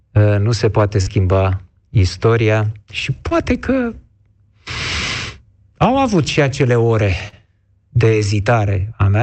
uh, nu se poate schimba istoria și poate că au avut și acele ore de ezitare a